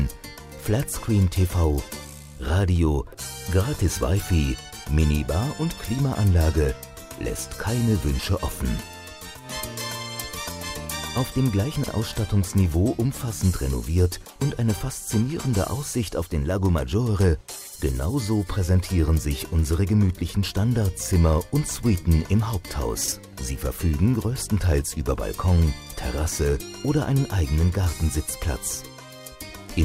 Flatscreen TV, Radio, gratis Wi-Fi, Minibar und Klimaanlage lässt keine Wünsche offen auf dem gleichen Ausstattungsniveau umfassend renoviert und eine faszinierende Aussicht auf den Lago Maggiore, genauso präsentieren sich unsere gemütlichen Standardzimmer und Suiten im Haupthaus. Sie verfügen größtenteils über Balkon, Terrasse oder einen eigenen Gartensitzplatz. In